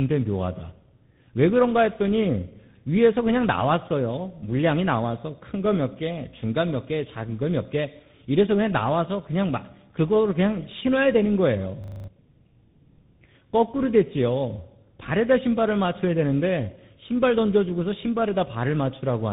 군대 묘하다. 왜 그런가 했더니 위에서 그냥 나왔어요. 물량이 나와서 큰 거 몇 개, 중간 몇 개, 작은 거 몇 개. 이래서 그냥 나와서 그냥 그거를 그냥 신어야 되는 거예요. 거꾸로 됐지요. 발에다 신발을 맞춰야 되는데 신발 던져주고서 신발에다 발을 맞추라고